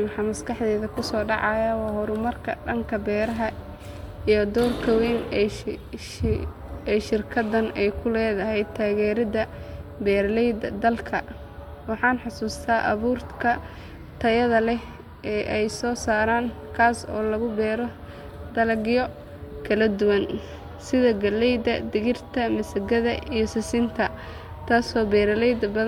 waxa maskaxdayda kusoo dhacaya waa horumarka dhanka beeraha iyo doorka weyn ee shirkaddan ay ku leedahay taageeridda beeraleyda dalka. Waxaan xasuustaa abuurka tayada leh ee ay soo saaraan kaas oo lagu beero dalagyo kala duwan sida galleyda, digirta, masagada iyo sisinta taasoo beeraley badan